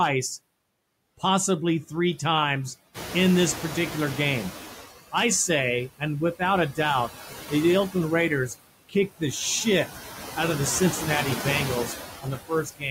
twice, possibly three times in this particular game. I say, and without a doubt, the Oakland Raiders kick the shit out of the Cincinnati Bengals on the first